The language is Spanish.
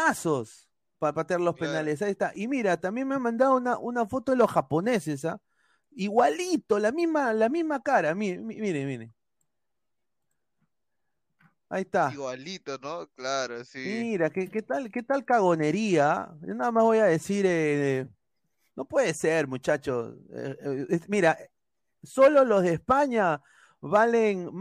cagonazos para patear los penales. Ahí está. Y mira, también me han mandado una, una foto de los japoneses, ¿ah? Igualito, la misma, la misma cara. Mire, mire, mire. Ahí está. Igualito, ¿no? Claro, sí. Mira, ¿qué, tal, qué tal cagonería? Yo nada más voy a decir, eh, no puede ser, muchachos. Eh, eh, mira, solo los de España valen